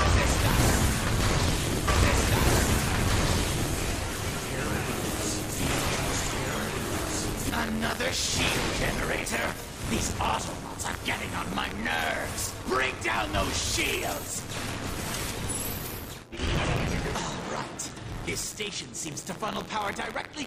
These Autobots are getting on my nerves! Bring down those shields! Alright. This station seems to funnel power directly